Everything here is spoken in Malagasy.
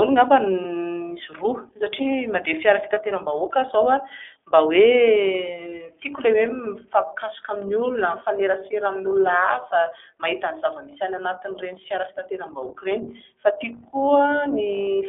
angamba izy roa satria mandeha fiara fitateram-bahoaka aho izao a, mba hoe tiako ilay hoe mifampikasoka amin'ny olona, mifanerasera amin'ny olona hafa, mahita ny zava-misy any anatin'ireny fiara fitateram-bahoaka ireny, fa tiako koa ny